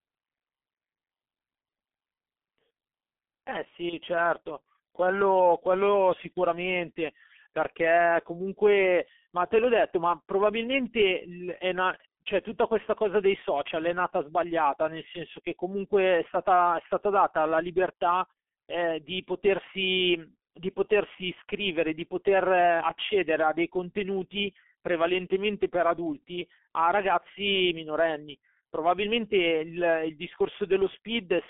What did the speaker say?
Eh sì, certo, quello, quello sicuramente, perché comunque, ma te l'ho detto, ma probabilmente il- è na- cioè, tutta questa cosa dei social è nata sbagliata, nel senso che comunque è stata, è stata data la libertà eh, di potersi, di potersi iscrivere, di poter eh, accedere a dei contenuti prevalentemente per adulti a ragazzi minorenni. Probabilmente il, il discorso dello speed